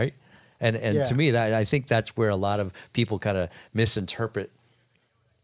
right? And and yeah. to me that I think that's where a lot of people kind of misinterpret